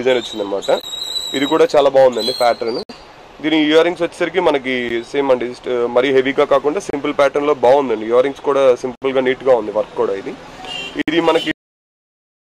design వచ్చిందనమాట ఇది కూడా చాలా బాగుందండి ప్యాటర్న్ దీని ఇయరింగ్స్ వచ్చేసరికి మనకి సేమ్ అండి uh, మరీ హెవీగా కాకుండా సింపుల్ ప్యాటర్న్లో బాగుందండి ఇయరింగ్స్ కూడా సింపుల్గా నీట్గా ఉంది వర్క్ కూడా ఇది ఇది మనకి మనకి